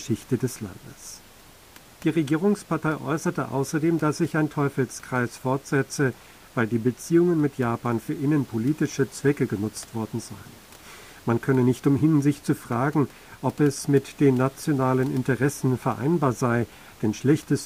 des Landes. Die Regierungspartei äußerte außerdem, dass sich ein Teufelskreis fortsetze, weil die Beziehungen mit Japan für innenpolitische Zwecke genutzt worden seien. Man könne nicht umhin, sich zu fragen, ob es mit den nationalen Interessen vereinbar sei, den schlechtesten